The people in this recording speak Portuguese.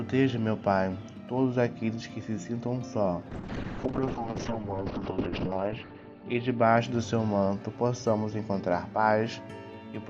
Protege, meu Pai, todos aqueles que se sintam só. Cubra com o seu manto todos nós, e debaixo do seu manto possamos encontrar paz e